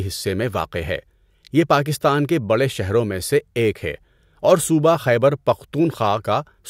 حصے میں واقع ہے، یہ پاکستان کے بڑے شہروں میں سے ایک ہے اور صوبہ خیبر پختونخوا کا